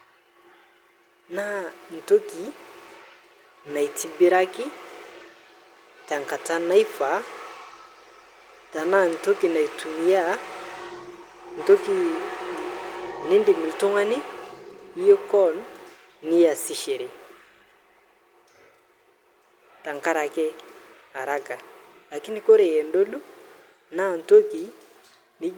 naa entoki naitobiraki tenkata naifaa teenaa entoki naitumia entoki neindim oltung`ani niyasishore tenkaraki haraka kake oree nentolu naa entoki nijo